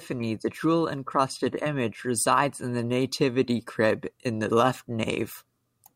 Epiphany the jewel-encrusted image resides in the Nativity crib in the left nave.